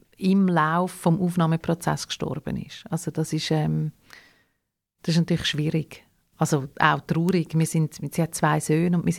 im Lauf des Aufnahmeprozesses gestorben ist. Also das ist, ähm, das ist natürlich schwierig. Also auch traurig. Wir sind, sie hat zwei Söhne und wir